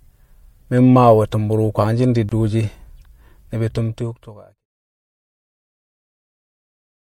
mi̱ mmaawe tu̱mbu̱r wu kwangshi̱n di dooshi ni̱bi̱ tu̱m ti̱ to̱k a ke̱e̱shi̱ fiye na mi̱ nyaa dẹ